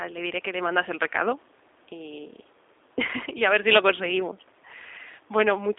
le diré que le mandas el recado y a ver si lo conseguimos. Bueno,